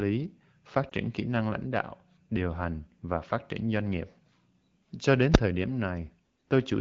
lý phát triển kỹ năng lãnh đạo điều hành và phát triển doanh nghiệp cho đến thời điểm này tôi chủ